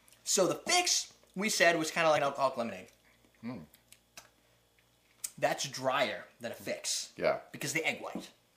So the fix we said was kind of like an alcoholic lemonade. Mm. That's drier than a fix. Yeah. Because the egg white,